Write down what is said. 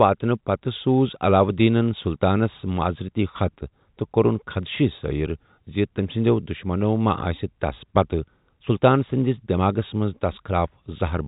واتنہٕ پتہ سوُز علاؤالدینن سلطانس معزرتی خط، تہٕ كو٘رٗن خدشہِ ظٲہر زِ تمہِ سٕنٛدٮ۪و دٗشمنو ما آسہِ تس پتہٕ سلطان سٕنٛدِس دیماگس منٛز تس خٕلاف زٔہر